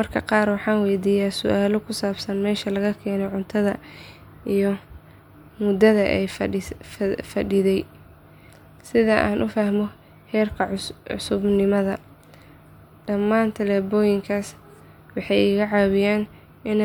Mararka qaar waxaan waydiiyaa su’aalo ku saabsan meesha laga keenay cuntada iyo muddada ay fadhiday si aan u fahmo heerka cusubnimada. Dhammaan tallaabooyinkaas waxay iga caawiyaan inaan